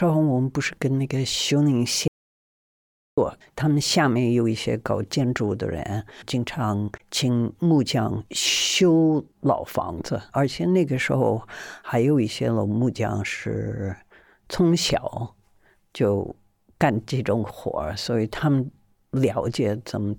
候我们不是跟那个修宁县。作，他们下面有一些搞建筑的人，经常请木匠修老房子，而且那个时候还有一些老木匠是从小就干这种活儿，所以他们了解怎么